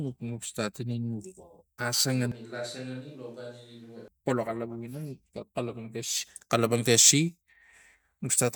nuk statina nuk asangangi lasangani lo gan igi nuga polox alavu ginang nuk stat xalapang stat xalapang tesi nuk stat